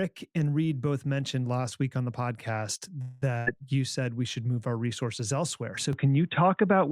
Rick and Reed both mentioned last week on the podcast that you said we should move our resources elsewhere. So, can you talk about what you were